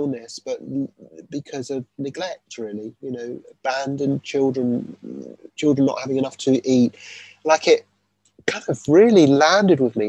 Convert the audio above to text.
illness, but because of neglect, really, you know, abandoned children, children not having enough to eat. Like it kind of really landed with me